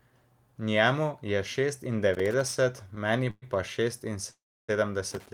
Njemu je šestindevetdeset, meni pa šestinsedemdeset